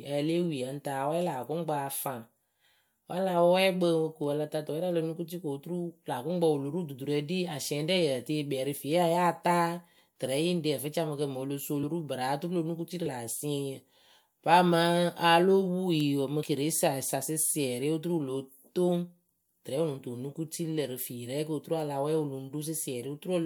a ya lée wii ǝ lɨŋ tɨ awɛ lá wɨkuŋkpǝ afaŋ wǝ́ a la wɛɛ kpɨ ko a la ta tʊwɛɛ rɛ o lo nukuti ko oturu lä wɨkʊŋkpǝ wɨ lo ru duturǝ ɖi asiɛŋyǝ rɛ yǝǝ tɨ yǝ kpɛɛ rɨ fiiwe ya yáa taa tɨrɛ yɨ ŋ re ǝfɨcamɨkǝ mɨ o lo suu o lo ru bɨraa oturu lo nukuti rɨ lä asiɛŋyǝ paa mɨŋ a lóo puu yɨ mɨ keresa sa sɩsiɛrɩ oturu wɨ lo toŋ tɨrɛ wɨ lɨŋ tɨ wɨ nukuti lǝ̈ rɨ fii rɛ kɨ oturu a la wɛɛ wɨ lɨŋ ru sɩsiɛrɩ oturu a